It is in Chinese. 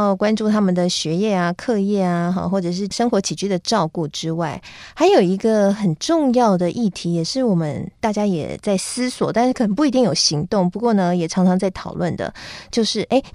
后关注他们的学业啊、课业啊，哈，或者是生活起居的照顾之外，还有一个很重要的议题，也是我们大家也在思索，但是可能不一定有。行动，不过呢，也常常在讨论的，就是哎，